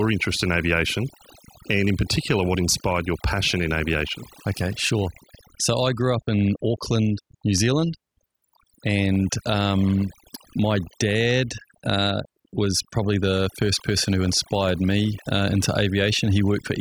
your interest in aviation and in particular, what inspired your passion in aviation? Okay, sure. So I grew up in Auckland, New Zealand, and um, my dad uh, was probably the first person who inspired me uh, into aviation. He worked for